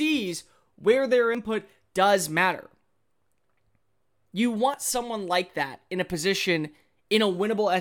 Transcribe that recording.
sees where their input does matter. You want someone like that in a position in a winnable